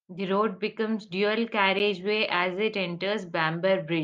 The road becomes dual-carriageway as it enters Bamber